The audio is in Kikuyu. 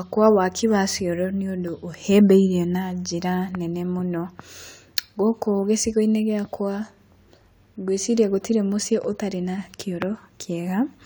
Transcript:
rwakwa waki wa cioro nĩũndũ ũhĩmbĩirio na njĩra nene mũno. Gũkũ gĩcigo-inĩ gĩakwa, gwĩciria gũtirĩ na mũciĩ ũtarĩ na kĩoro kĩega,